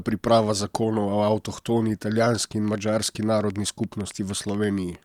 priprava zakona o avtohtoni italijanski in madžarski narodni skupnosti v Sloveniji?